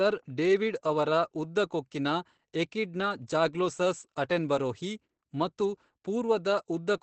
sir David ಅವರ ಉದ್ದ ಕೊಕ್ಕಿನ ಎಕಿಡ್ನ ಝಾಗ್ಲೋಸಸ್ ಅಟೆನ್ಬರೋಹಿ ಮತ್ತು ಪೂರ್ವದ ಉದ್ದ